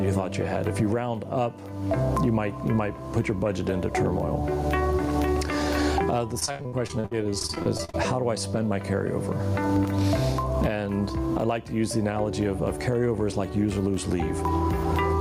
you thought you had. If you round up, you might, you might put your budget into turmoil. Uh, the second question I get is, is, how do I spend my carryover? And I like to use the analogy of, of carryover is like use or lose leave.